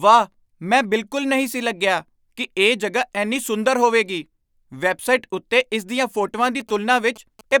ਵਾਹ! ਮੈਂ ਬਿਲਕੁਲ ਨਹੀਂ ਸੀ ਲੱਗਿਆ ਕਿ ਇਹ ਜਗ੍ਹਾ ਇੰਨੀ ਸੁੰਦਰ ਹੋਵੇਗੀ। ਵੈੱਬਸਾਈਟ ਉੱਤੇ ਇਸ ਦੀਆਂ ਫੋਟੋਆਂ ਦੀ ਤੁਲਨਾ ਵਿੱਚ ਇਹ